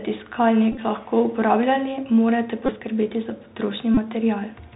tiskalnik lahko uporabljali, morate poskrbeti za potrošni material.